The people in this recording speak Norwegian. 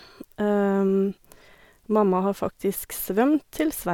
Mamma har faktisk svømt til Sverige.